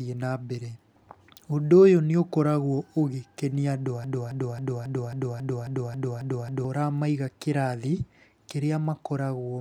na mbere. Ũndũ ũyũ nĩ ũkoragwo ũgĩkenia andũ ũramaiga kĩrathi kĩrĩa makoragwo